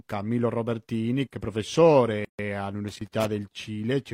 Camillo Robertini, che è professore all'Università del Cile, ci